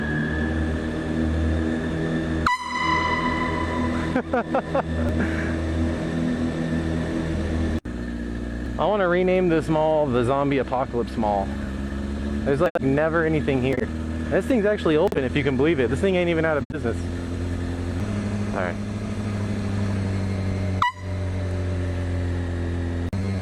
I want to rename this mall the Zombie Apocalypse Mall. There's like never anything here. This thing's actually open if you can believe it. This thing ain't even out of business. Alright.